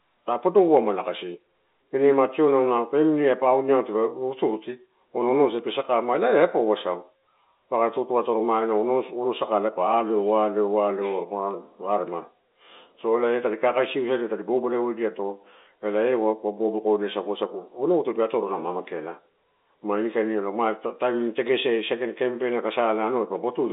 Ta podouama kasi, ine ma tioni auna family ai, pau, niau tape rutiruti auna onou tape sake ma ela elaiasa tu atoro, ma ena onou saka pa aloeu, pa aloeu, pa aloeu asa rarema so ela tadi kakasio ediato tadi bobolaioediato ela eh uaegato wasagu onou tape otoro mape mageala. Mu inikain io ma taim amini tegese sakain kempein aka sa ma anua dipa botuno